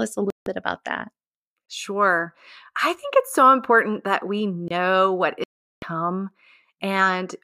us a little bit about that? Sure. I think it's so important that we know what come and